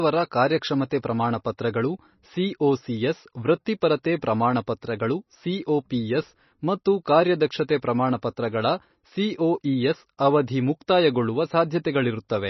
ಕಾರ್ಯಕ್ಷಮತೆ ಪ್ರಮಾಣ ಪತ್ರಗಳು ಸಿಒಸಿಎಸ್, ವೃತ್ತಿಪರತೆ ಪ್ರಮಾಣ ಪತ್ರಗಳು ಸಿಒಪಿಎಸ್ ಮತ್ತು ಕಾರ್ಯದಕ್ಷತೆ ಪ್ರಮಾಣ ಪತ್ರಗಳ ಸಿಒಇಎಸ್ ಅವಧಿ ಮುಕ್ತಾಯಗೊಳ್ಳುವ ಸಾಧ್ಯತೆಗಳಿರುತ್ತವೆ.